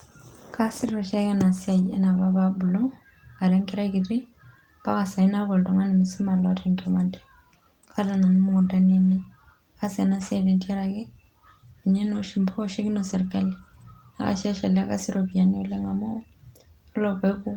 Kaasita oshiake enaa siai enaapa paabulu ,ara enkerai kiti , empaka sahii naaku oltungani msima loota enkipande .Kaata nanu imukuundani ainei. Kaasa enasiai tengaraki, ninye naa oshi mboosho nikinosie orngali, naasie sii oshi ele kaasi oropiyiani oleng amu, woree peeku